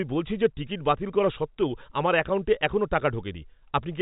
বলছি যে টিকিট বাতিল করা সত্ত্বেও আমার অ্যাকাউন্টে এখনও টাকাটা ঢোকেনি। আপনি কি